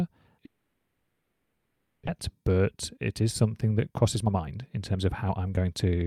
yet, but it is something that crosses my mind in terms of how I'm going to